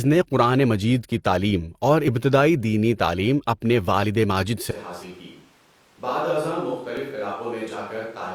نے قرآن مجید کی تعلیم اور ابتدائی دینی تعلیم اپنے والد ماجد سے حاصل کی۔ بعد ازاں مختلف علاقوں میں جا کر تعلیم